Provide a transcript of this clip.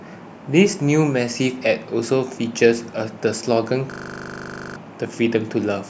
this new massive ad also features a the slogan the freedom to love